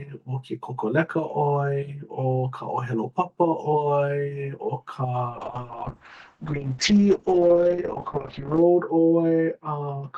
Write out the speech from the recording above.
ʻo ke kokoleka ʻoe, ʻo ka ʻōhelopapa ʻoe, ʻo ka uh green tea ʻoe, ʻo ka rocky road ʻoe, uh